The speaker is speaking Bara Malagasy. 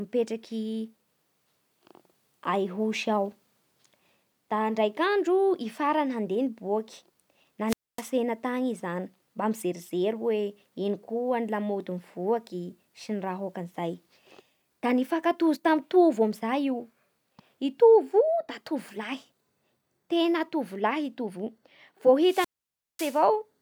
mipetraky a ihosy ao. Da indraiky andro i Fara nandeha niboaky, nandeha tantsena tany i zany mba mijerijery hoe ino koa ny lamôdy mivoaky sy ny raha ôkan'izay. Da nifankatojo tamin'ny Tovo amin'izay io. I Tovo io da tovolahy, tena tovolahy i Tovo io. Vô avao